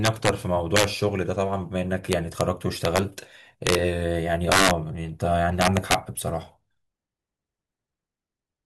اكتر في موضوع الشغل ده طبعا بما انك يعني اتخرجت واشتغلت آه يعني اه يعني انت يعني عندك حق بصراحة